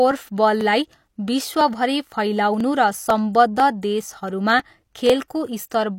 कोर्फबललाई विश्वभरि फैलाउनु र सम्बद्ध देशहरूमा खेलको स्तर